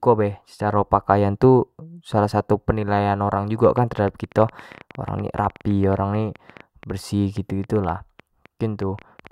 suko be secara pakaian tu salah satu penilaian orang jugo kan terhadap kito, orang ni rapi, orang ni bersih kek gitu-gitu lah penilaiain orang terhadap kito gitu lah terus pake